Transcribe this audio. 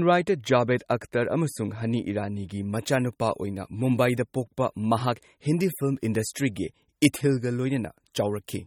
ꯖꯥꯕꯦꯗ ꯑꯈꯇꯔ ꯑꯃꯁꯨꯡ ꯍꯅꯤ ꯏꯔꯥꯅꯤꯒꯤ ꯃꯆꯥꯅꯨꯄꯥ ꯑꯣꯢꯅ ꯃꯨꯝꯕꯥꯏꯗ ꯄꯣꯛꯄ ꯃꯍꯥꯛ ꯍꯤꯟꯗꯤ ꯐꯤꯜꯝ ꯏꯟꯗꯁꯇ꯭ꯔꯤꯒꯤ ꯏꯊꯤꯜꯒ ꯂꯣꯢꯅꯅ ꯆꯥꯎꯔꯛꯈꯤ꯫